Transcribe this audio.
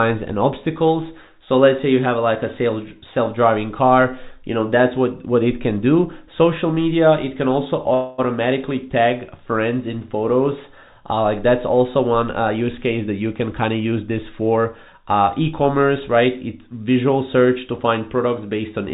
and obstacles. So let's say you have like a self self-driving car, you know, that's what what it can do. Social media, it can also automatically tag friends in photos. Uh, like that's also one uh, use case that you can kind of use this for uh, e-commerce, right? It's visual search to find products based on